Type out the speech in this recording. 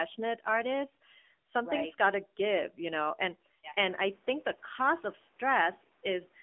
passionate artists, something's right. got to give, you know, and yeah. and I think the cause of stress is